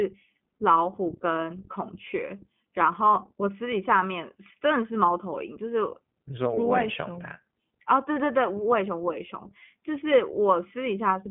老虎跟孔雀，然后我私底下面真的是猫头鹰，就是你说尾熊哦，对对对，无尾熊无尾熊，就是我私底下是